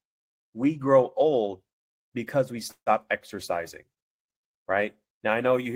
We grow old because we stop exercising, right? Now, I know you